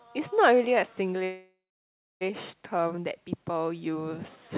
it's not really a Singlish term that people use